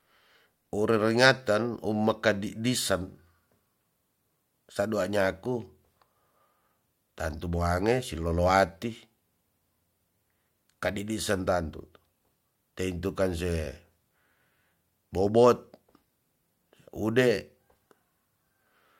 Uriringaten umeka didisen sadua nyaku tantu buange si loloa ti kadidisen tantu teintukan se bobot ude